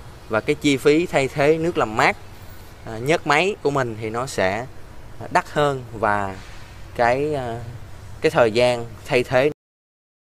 và cái chi phí thay thế nước làm mát à, nhớt máy của mình thì nó sẽ đắt hơn và cái ờ, cái thời gian thay thế hơn